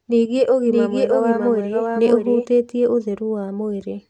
Ningĩ ũgima mwega wa mwĩrĩ nĩ ũhutĩtie ũtheru wa mwĩrĩ.